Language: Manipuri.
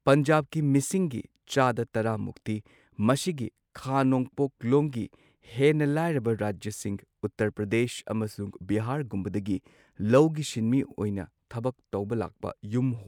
ꯄꯟꯖꯥꯕꯀꯤ ꯃꯤꯁꯤꯡꯒꯤ ꯆꯥꯗꯥ ꯇꯔꯥ ꯃꯨꯛꯇꯤ ꯃꯁꯤꯒꯤ ꯈꯥ ꯅꯣꯡꯄꯣꯛꯂꯣꯝꯒꯤ ꯍꯦꯟꯅ ꯂꯥꯏꯔꯕ ꯔꯥꯖ꯭ꯌꯁꯤꯡ , ꯎꯠꯇꯔ ꯄ꯭ꯔꯗꯦꯁ ꯑꯃꯁꯨꯡ ꯕꯤꯍꯥꯔꯒꯨꯝꯕꯗꯒꯤ ꯂꯧꯒꯤ ꯁꯤꯟꯃꯤ ꯑꯣꯏꯅ ꯊꯕꯛ ꯇꯧꯕ ꯂꯥꯛꯄ ꯌꯨꯝ